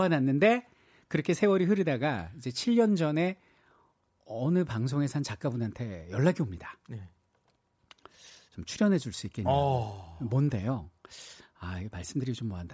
모아놨는데 그렇게 세월이 흐르다가 이제 7년 전에 어느 방송에 산 작가분한테 연락이 옵니다. 네. 좀 출연해 줄 수 있겠냐. 어. 뭔데요? 아, 이 말씀드리기 좀 뭐한데.